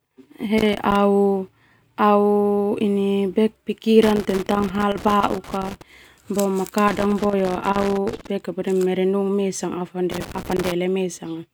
Au pikiran tentang hal bauk boma kadang au afandele mesa.